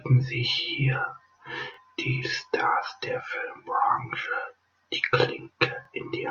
sich hier die Stars der Filmbranche die Klinke in die